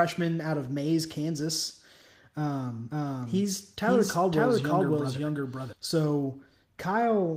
freshman out of Maize, Kansas. Um, he's Tyler Caldwell's younger brother. So Kyle,